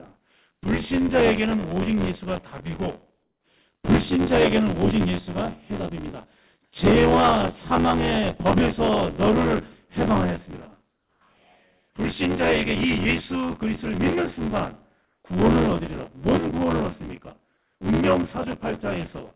불신자에게는 오직 예수가 답이고 불신자에게는 오직 예수가 해답입니다. 죄와 사망의 법에서 너를 해방하였습니다. 불신자에게 이 예수 그리스를 믿는 순간 구원을 얻으리라. 뭔 구원을 얻습니까? 운명 사주팔자에서